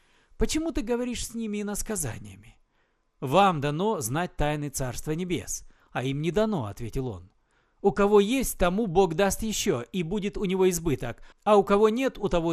«Почему ты говоришь с ними иносказаниями?» «Вам дано знать тайны Царства Небес, а им не дано», — ответил он. «У кого есть, тому Бог даст еще, и будет у него избыток, а у кого нет, у того